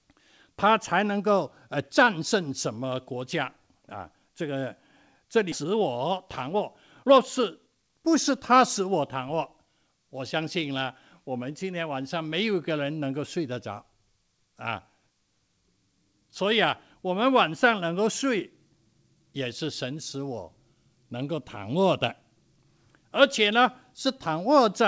他才能够呃战胜什么国家啊？这个这里使我躺卧，若是不是他使我躺卧，我相信了。我们今天晚上没有一个人能够睡得着，啊，所以啊，我们晚上能够睡，也是神使我能够躺卧的，而且呢，是躺卧在